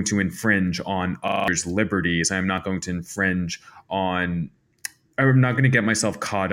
to infringe on others' liberties. I'm not going to infringe on I'm not going to get myself caught